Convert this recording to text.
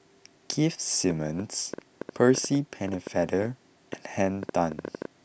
Keith Simmons Percy Pennefather and Henn Tan